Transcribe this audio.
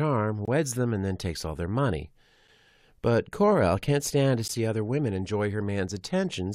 charm, weds them, and then takes all their money. But Coral can't stand to see other women enjoy her man's attentions,